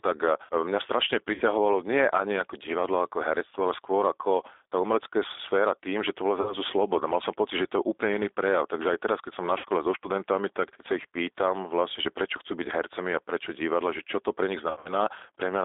tak eh, mňa strašne priťahovalo nie ani ako divadlo, ako herectvo, ale skôr ako tá umelecká sféra tým, že to bola zrazu sloboda. Mal som pocit, že to je úplne iný prejav. Takže aj teraz, keď som na škole so študentami, tak keď sa ich pýtam vlastne, že prečo chcú byť hercami a prečo divadlo, že čo to pre nich znamená. Pre mňa